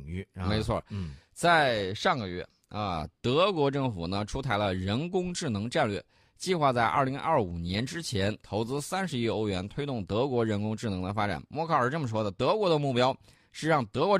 域。没错，嗯，在上个月啊，德国政府呢出台了人工智能战略，计划在二零二五年之前投资三十亿欧元推动德国人工智能的发展。默克尔是这么说的，德国的目标是让德国